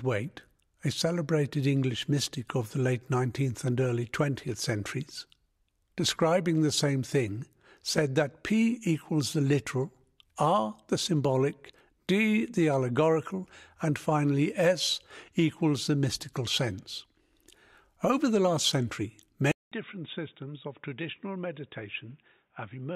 Waite, a celebrated English mystic of the late 19th and early 20th centuries, describing the same thing, said that P equals the literal, R the symbolic, D the allegorical, and finally S equals the mystical sense. Over the last century, many different systems of traditional meditation have